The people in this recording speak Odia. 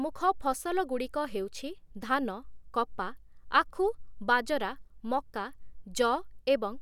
ପ୍ରମୁଖ ଫସଲଗୁଡ଼ିକ ହେଉଛି ଧାନ, କପା, ଆଖୁ, ବାଜରା, ମକା, ଯଅ ଏବଂ